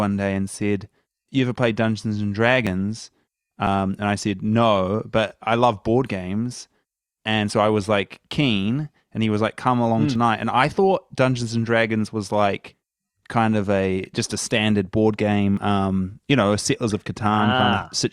one day and said, You ever played Dungeons and Dragons? Um, and I said, no, but I love board games. And so I was like keen. And he was like, come along mm. tonight. And I thought Dungeons and Dragons was like kind of a just a standard board game, um, you know, a Settlers of Catan ah. kind of ah.